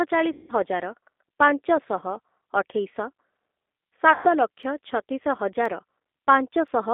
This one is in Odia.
ଅଠଚାଳିଶହଜାର ପାଞ୍ଚ ଶହ ଅଠେଇଶ, ସାତଲକ୍ଷ ଛତିଶହଜାର ପାଞ୍ଚ ଶହ